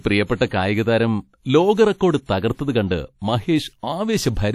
പ്രിയപ്പെട്ട കായികതാരം ലോക റെക്കോഡ് തകർത്തത് കണ്ട് മഹേഷ് ആവേശഭരിതനായി.